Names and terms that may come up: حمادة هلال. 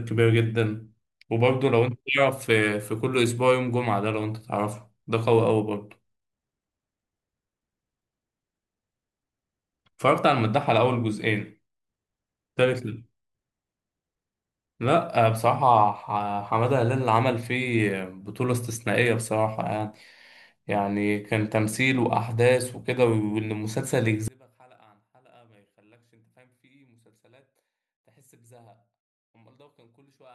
كبيرة جدا وبرضو لو أنت تعرف في في كل أسبوع يوم جمعة ده لو أنت تعرفه ده قوي أوي برضو اتفرجت على المداح على أول جزئين تالت ل- لا آه، بصراحة ح- حمادة هلال اللي عمل فيه بطولة استثنائية بصراحة يعني يعني كان تمثيل وأحداث وكده وإن المسلسل يجذبك حلقة عن حلقة ما يخلكش أنت فاهم في مسلسلات تحس بزهق أمال ده كان كل شوية